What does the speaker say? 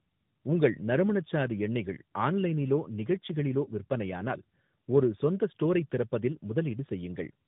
உங்கள் நறுமணச்சாறு எண்ணெய்கள் ஆன்லைனிலோ நிகழ்ச்சிகளிலோ விற்பனையானால், ஒரு சொந்த ஸ்டோரைத் திறப்பதில் முதலீடு செய்யுங்கள்.